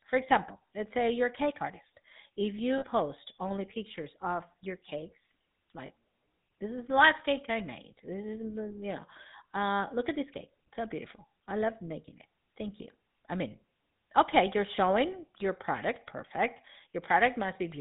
For example, let's say you're a cake artist. If you post only pictures of your cakes, like this is the last cake I made. This is, you know, uh, look at this cake. So beautiful. I love making it. Thank you. I mean, okay you're showing your product perfect your product must be